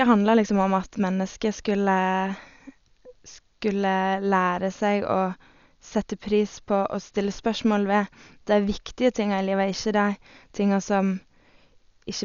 handlet liksom om at mennesket skulle skulle lære seg å sette pris på og stille spørsmål ved de viktige tinga i livet og ikke de tinga som ikke